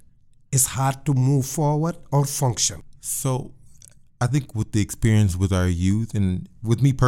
It's hard to move forward or function. So I think with the experience with our youth and with me